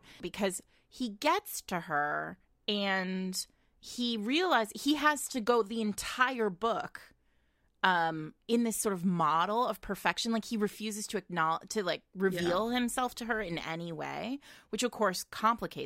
because he gets to her and he realizes he has to go the entire book um in this sort of model of perfection like he refuses to acknowledge to like reveal yeah. himself to her in any way which of course complicates